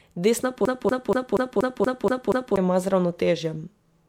Desna ima z ravnotežjem.